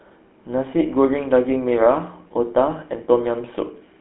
Nasi Goreng Daging Merah Otah and Tom Yam Soup